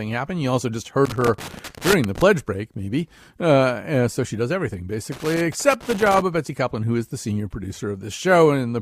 thing happen. You also just heard her during the pledge break, maybe. Uh, uh, so she does everything basically, except the job of Betsy Kaplan, who is the senior producer of this show and the